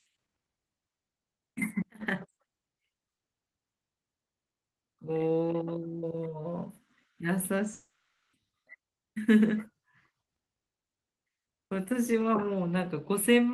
おー、優しい。私はもうなんか5000